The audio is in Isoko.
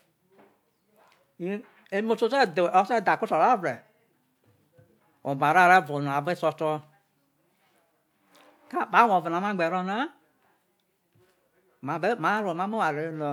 ne imoto te̠ dhe̠ ako to̠ ra vre̠ omara o̠re̠ vo no avo̠ eto̠ to̠ ko akpo̠ awai o̠vo na ma gbero na ma re rue omamo̠ oware